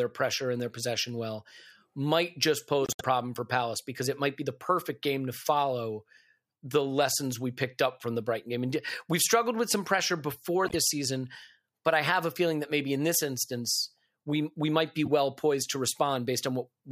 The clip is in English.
their pressure and their possession well might just pose a problem for Palace because it might be the perfect game to follow the lessons we picked up from the Brighton game. And we've struggled with some pressure before this season, but I have a feeling that maybe in this instance, we we might be well poised to respond based on what,